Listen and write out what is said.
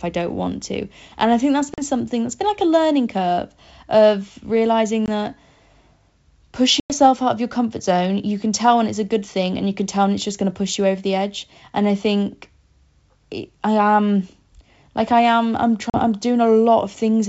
I don't want to. And I think that's been something that's been like a learning curve of realizing that pushing yourself out of your comfort zone, you can tell when it's a good thing and you can tell when it's just going to push you over the edge. And I think it, I am like I am I'm trying I'm doing a lot of things